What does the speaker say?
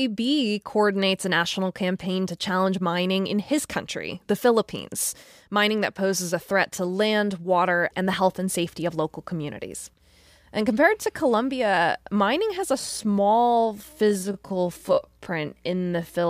JB coordinates a national campaign to challenge mining in his country, the Philippines, mining that poses a threat to land, water, and the health and safety of local communities. And compared to Colombia, mining has a small physical footprint in the